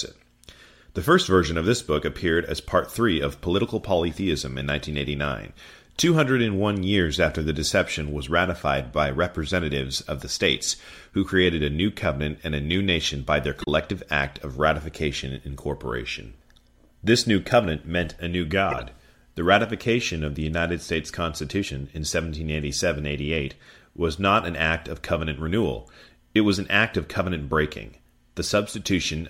it. The first version of this book appeared as Part 3 of Political Polytheism in 1989, 201 years after the deception was ratified by representatives of the states, who created a new covenant and a new nation by their collective act of ratification and incorporation. This new covenant meant a new God. The ratification of the United States Constitution in 1787 88 was not an act of covenant renewal, it was an act of covenant breaking, the substitution